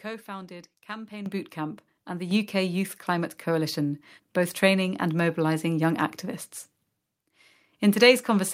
co founded Campaign Bootcamp and the UK Youth Climate Coalition, both training and mobilising young activists. In today's